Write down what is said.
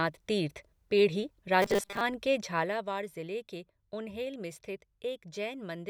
तीर्थ, पेढ़ी, राजस्थान के झालावाड़ ज़िले के उन्हेल में स्थित एक जैन मंदिर